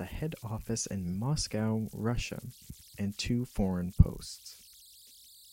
a head office in Moscow, Russia and two foreign posts.